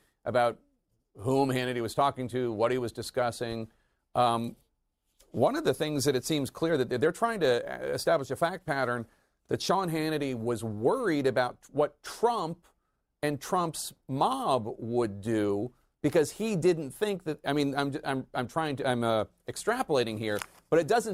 about whom Hannity was talking to, what he was discussing. Um, one of the things that it seems clear that they're trying to establish a fact pattern that Sean Hannity was worried about what Trump and Trump's mob would do because he didn't think that. I mean, I'm I'm, I'm trying to I'm uh, extrapolating here, but it doesn't